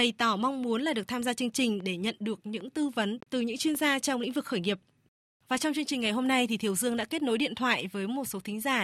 bày tỏ mong muốn là được tham gia chương trình để nhận được những tư vấn từ những chuyên gia trong lĩnh vực khởi nghiệp và trong chương trình ngày hôm nay thì Thiều Dương đã kết nối điện thoại với một số thính giả